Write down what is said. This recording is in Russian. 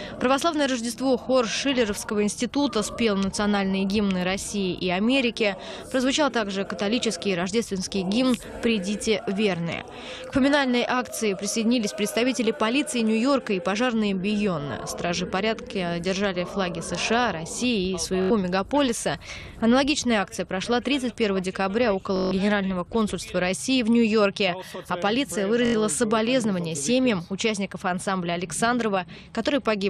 Православное Рождество хор Шиллеровского института спел национальные гимны России и Америки. Прозвучал также католический и рождественский гимн «Придите верные». К поминальной акции присоединились представители полиции Нью-Йорка и пожарные Бийона. Стражи порядка держали флаги США США, России и своего мегаполиса. Аналогичная акция прошла 31 декабря около Генерального консульства России в Нью-Йорке, а полиция выразила соболезнования семьям участников ансамбля Александрова, которые погибли